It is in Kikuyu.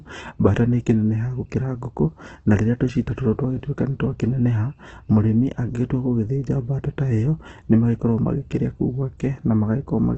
mbata nĩ ikĩnenehaga gũkĩra ngũkũ na rĩrĩa tũcui ta tũtũ twagĩtuĩka nĩ twakĩneneha, mũrĩmi angĩgĩtua nĩ gũgĩthĩnja mbata ta ĩyo, nĩ magĩkoragwo magĩkĩrĩa kũu gwake, na magagĩkorwo